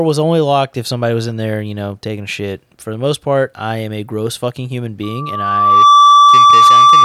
was only locked if somebody was in there, you know, taking shit. For the most part, I am a gross fucking human being and I can piss on